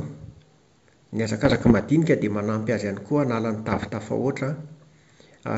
Ny hazakazaka madinika dia manampy azy ihany koa hanala ny tavy tafahoatra an.